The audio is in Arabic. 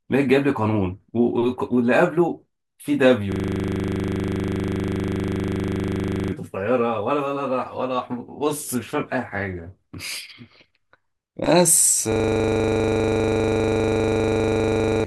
لقيت جايب لي قانون و- و- واللي قبله في دافيو الطيارة ولا ولا ولا ولا ح- بص مش فاهم اي حاجة بس يعني